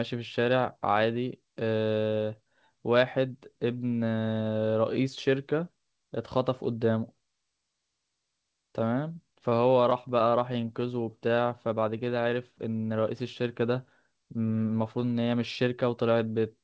ماشي في الشارع عادي آه واحد ابن آه، رئيس شركة اتخطف قدامه تمام فهو راح بقى راح ينقذه وبتاع فبعد كده عرف ان رئيس الشركة ده م- المفروض ان هي مش شركة وطلعت